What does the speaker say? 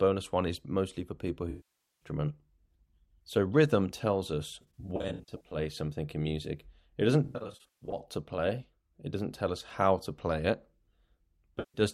bonus one, is mostly for people who instrument. So, rhythm tells us when to play something in music. It doesn't tell us what to play, it doesn't tell us how to play it, but does